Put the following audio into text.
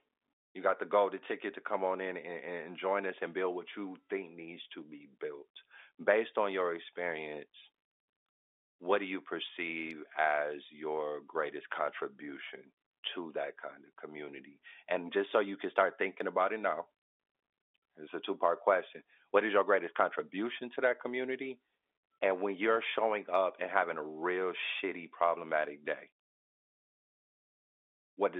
you got the golden ticket to come on in and, and join us and build what you think needs to be built. Based on your experience, what do you perceive as your greatest contribution to that kind of community? And just so you can start thinking about it now, it's a two part question. What is your greatest contribution to that community? And when you're showing up and having a real shitty, problematic day, what